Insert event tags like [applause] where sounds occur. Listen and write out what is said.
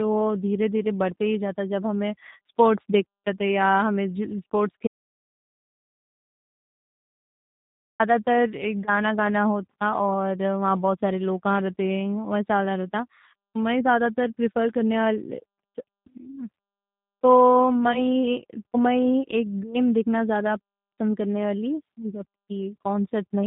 وہ دیرے دیرے بڑھتے ہی جاتا، جب ہم سپورٹس دیکھتے رہتے یا ہم سپورٹس کھیلتے زیادہ تر گانا گانا ہوتا، اور وہاں بہت سارے لوگ رہتے ویسا ہوتا میں زیادہ تر پرفر کرنے والا [hesitation] تو میں ایک گیم دیکھنا زیادہ پرفر کرنے والا جبکہ کنسرٹ نہیں